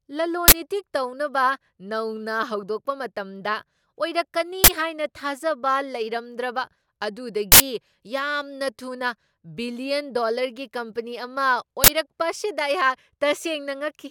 ꯂꯂꯣꯟ ꯏꯇꯤꯛ ꯇꯧꯅꯕ ꯅꯧꯅ ꯍꯧꯗꯣꯛꯄ ꯃꯇꯝꯗ ꯑꯣꯏꯔꯛꯀꯅꯤ ꯍꯥꯏꯅ ꯊꯥꯖꯕ ꯂꯩꯔꯝꯗ꯭ꯔꯕ ꯑꯗꯨꯗꯒꯤ ꯌꯥꯝꯅ ꯊꯨꯅ ꯕꯤꯂꯤꯌꯟ ꯗꯣꯂꯔꯒꯤ ꯀꯝꯄꯅꯤ ꯑꯃ ꯑꯣꯏꯔꯛꯄ ꯑꯁꯤꯗ ꯑꯩꯍꯥꯛ ꯇꯁꯦꯡꯅ ꯉꯛꯈꯤ꯫